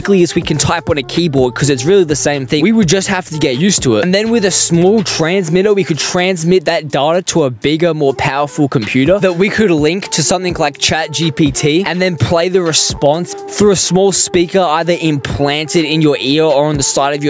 quickly as we can type on a keyboard because it's really the same thing. We would just just have to get used to it. And then with a small transmitter, we could transmit that data to a bigger, more powerful computer that we could link to something like ChatGPT and then play the response through a small speaker either implanted in your ear or on the side of your